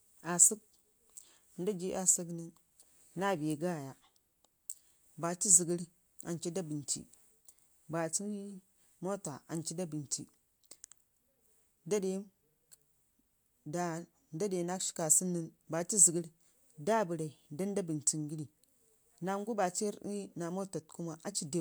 Asək nda ji asək nən naa bii gaya baci zəgənr ancu da bənci, babu mota ancu da bənci nda de nən, nda de nakshi kasana nən baci zəgərr anau da bənci, baci mota ancu da bənci nda de nakshi ka sunu nən babu zəgərr dabi rai da dabi bənci əon babu irdi naa mota aw dew